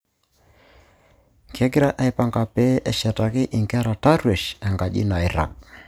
Kegiraa aipanga pee eshetaki inkera tarruesh enkaji nairag.